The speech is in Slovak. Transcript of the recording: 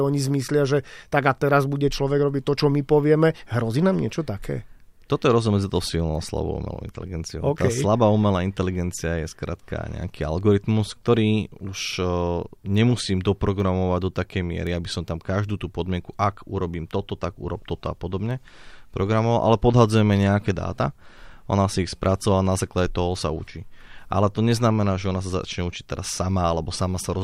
oni zmyslia, že tak a teraz bude človek robiť to, čo my povieme. Hrozí nám niečo také? Toto je rozumie za to silnou slabou umelou inteligenciou. Okay. Tá slabá umelá inteligencia je zkrátka nejaký algoritmus, ktorý už e, nemusím doprogramovať do takej miery, aby som tam každú tú podmienku, ak urobím toto, tak urob toto a podobne, programoval, ale podhadzujeme nejaké dáta, ona si ich spracová a na základe toho sa učí. Ale to neznamená, že ona sa začne učiť teraz sama, alebo sama sa